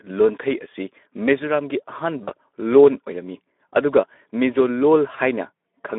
ꯂꯣꯟꯊꯩ ꯑꯁꯤ ꯃꯤꯖꯣꯔꯥꯝꯒꯤ ꯑꯍꯥꯟꯕ ꯂꯣꯟ ꯑꯣꯏꯔꯝꯃꯤ ꯑꯗꯨꯒ ꯃꯤꯖꯣ ꯂꯣꯜ ꯍꯥꯏꯅ